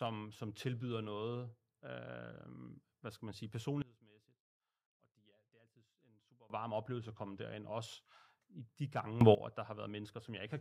som, som tilbyder noget, øh, hvad skal man sige, personlighedsmæssigt. Og de er, det er altid en super varm oplevelse at komme derind, også i de gange, hvor der har været mennesker, som jeg ikke har